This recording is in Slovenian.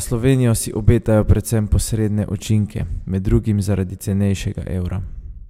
Slovenijo si obetajo predvsem posredne učinke, med drugim zaradi cenejšega evra.